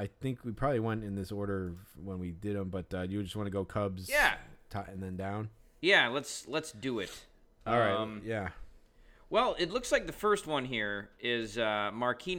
I think we probably went in this order when we did them, but you just want to go Cubs? Yeah. T- and then down. Yeah, let's let's do it. All right. Um, yeah. Well, it looks like the first one here is uh, marquee